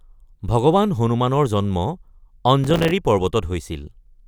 ভগৱান হনুমানৰ জন্ম অঞ্জনেৰী পৰ্বতত হৈছিল।